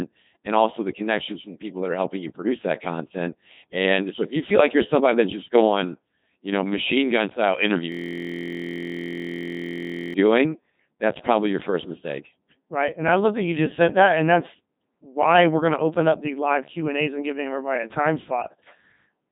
and also the connections from the people that are helping you produce that content. And so if you feel like you're somebody that's just going, you know, machine gun style interview, doing, that's probably your first mistake. Right. And I love that you just said that. And that's why we're going to open up the live Q and A's and giving everybody a time slot.